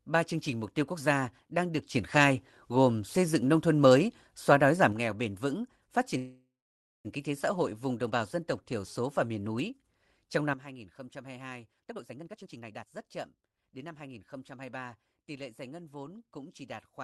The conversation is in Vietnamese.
ba chương trình mục tiêu quốc gia đang được triển khai gồm xây dựng nông thôn mới, xóa đói giảm nghèo bền vững, phát triển kinh tế xã hội vùng đồng bào dân tộc thiểu số và miền núi. Trong năm 2022, tốc độ giải ngân các chương trình này đạt rất chậm. Đến năm 2023, tỷ lệ giải ngân vốn cũng chỉ đạt khoảng